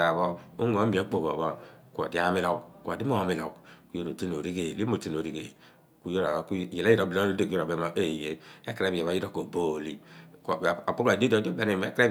ungo imi akpogha pho kuo di a miloogh kuodi r'omiloogh kuyoor oru oteen origheel kuyoor roteen origheel. Kulyaal ayoor orool udeh kuobeem mo osighe eka aph-iyaar ko obooli. Eepe kua dio di odi ubeni imi mo ekaraph-iyaar